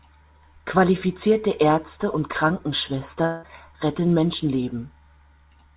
Qualifizierte Ärzte und Krankenschwestern retten Menschenleben.